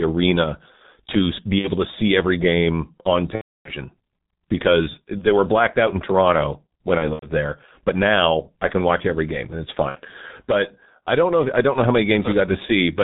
arena to be able to see every game on television because they were blacked out in Toronto when I lived there. But now I can watch every game and it's fine. But I don't know if I don't know how many games you got to see, but